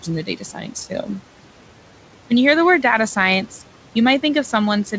in the data science field. When you hear the word data science, you might think of someone sitting